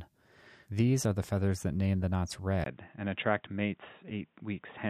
These are the feathers that name the knots red and attract mates eight weeks